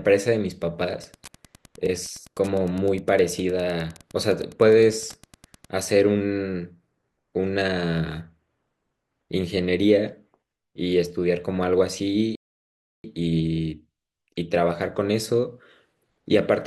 empresa de mis papás es como muy parecida, o sea, te- puedes hacer un, una ingeniería y estudiar como algo así y, y trabajar con eso. Y aparte